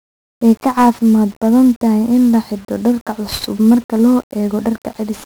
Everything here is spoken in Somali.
Way ka caafimaad badan tahay in la xidho dhar cusub marka loo eego dharka celiska